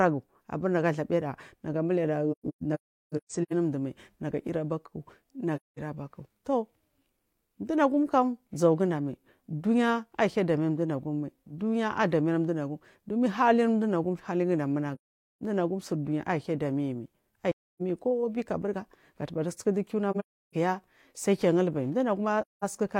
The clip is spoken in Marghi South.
gu abur nagu athabiyada nagu agugu sul anumdu mai nagu yiri abaku nagu ayiri baku toh mdunagum kam zau guda mai dunya aihiya damiya mdunagum mai dunya adamiya mdunagum dunin haliri mdunagum munagu mdunagum surdunya ahura damiyayimal aiyi hidamiyayi kobiku mai gadubari sukudu kuma miliyada kuya saikiya agulbal mdunagum aiy sukuku